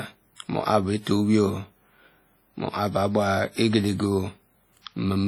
ma obu nha bette eioi ma ah beji ga gbe egehage ma nmam